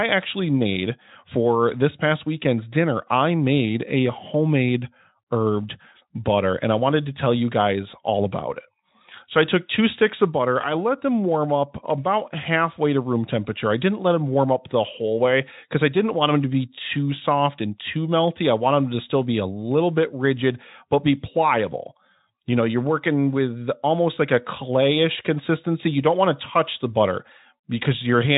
actually made for this past weekend's dinner, I made a homemade herbed butter, and I wanted to tell you guys all about it. So I took two sticks of butter. I let them warm up about halfway to room temperature. I didn't let them warm up the whole way because I didn't want them to be too soft and too melty. I want them to still be a little bit rigid, but be pliable. You know, you're working with almost like a clayish consistency. You don't want to touch the butter because your hand